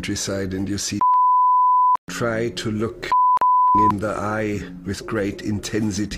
countryside and you see. Try to look in the eye with great intensity,